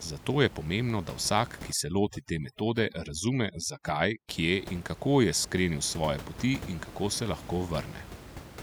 Zato je pomembno, da vsak, ki se loti te metode, razume, zakaj, kje in kako je skrenil s svoje poti in kako se lahko vrne.